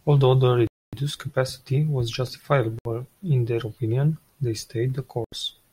Although the reduced capacity was justifiable in their opinion, they stayed the course.